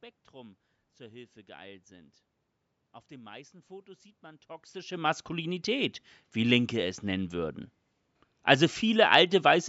Spektrum zur Hilfe geeilt sind. Auf den meisten Fotos sieht man toxische Maskulinität, wie Linke es nennen würden. Also viele alte weiße